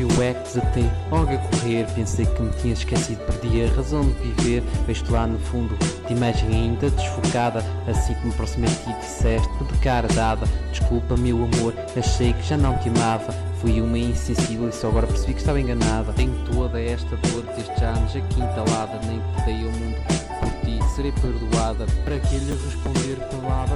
o ex até logo a correr Pensei que me tinha esquecido, perdi a razão de viver Vejo-te lá no fundo, de imagem ainda desfocada Assim que me aproximei de ti disseste de cara dada Desculpa meu amor, achei que já não te amava Fui uma insensível e só agora percebi que estava enganada Tenho toda esta dor destes anos aqui entalada Nem te dei ao mundo por ti, serei perdoada Para que lhe responder palavras,